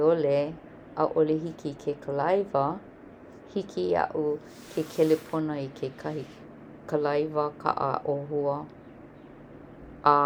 aiʻole ʻaʻole hiki ke kalaiwa, hiki iaʻu ke kelepona i ke kalaiwa kaʻa ʻohua